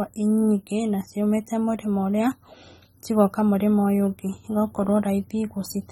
irĩ nyingi , na ciumĩte mũrĩmo ũrĩa cigoka mũrĩmo ũyũ ũngĩ, ciakorwo raithi gũcitega,